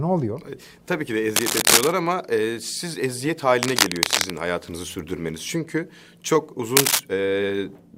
Ne oluyor? E, tabii ki de eziyet etmiyorlar ama e, siz eziyet haline geliyor sizin hayatınızı sürdürmeniz. Çünkü çok uzun e,